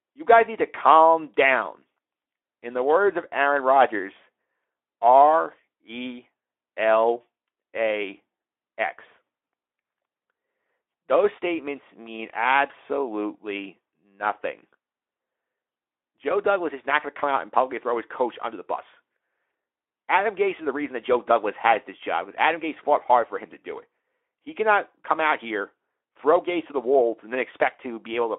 You guys need to calm down. In the words of Aaron Rodgers, R E L A X. Those statements mean absolutely nothing. Joe Douglas is not going to come out and publicly throw his coach under the bus. Adam Gase is the reason that Joe Douglas has this job because Adam Gase fought hard for him to do it. He cannot come out here, throw Gase to the wolves, and then expect to be able